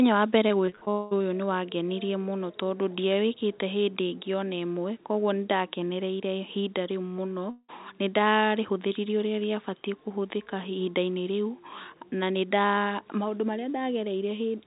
wambere gwĩka ũyũ nĩ wangenirie mũno tondũ ndiawĩkĩte hĩndĩ ĩngĩ onemwe, koguo nĩ ndakenereire ihinda rĩu mũno, nĩ ndarĩhũthĩrire ũrĩa rĩabatie kũhũthĩka ihinda-inĩ rĩu, na nĩ nda maũndũ marĩa ndagereire